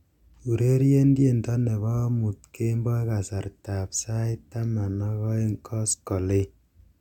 ureren tiendo nepo omuut kemboi kasartab sait taman ak oeng' koskolen